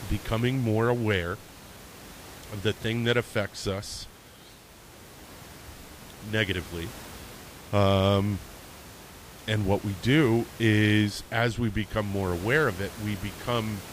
becoming more aware of the thing that affects us negatively. Um, and what we do is, as we become more aware of it, we become